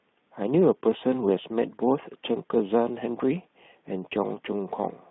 I knew A Person Who has Met Both Chen Kezhan Henri and Cheong Choong Kong